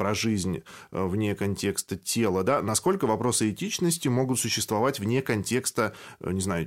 про жизнь вне контекста тела, да, насколько вопросы этичности могут существовать вне контекста, не знаю,